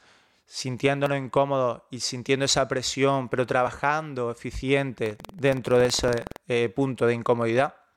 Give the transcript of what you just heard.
sintiéndonos incómodos y sintiendo esa presión, pero trabajando eficiente dentro de ese eh, punto de incomodidad.